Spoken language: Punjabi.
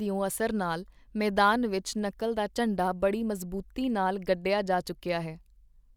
ਦਿਓ ਅਸਰ ਨਾਲ, ਮੈਦਾਨ ਵਿਚ ਨਕਲ ਦਾ ਝੰਡਾ ਬੜੀ ਮਜ਼ਬੂਤੀ ਨਾਲ ਗੱਡਿਆ ਜਾ ਚੁੱਕੀਆ ਹੈ.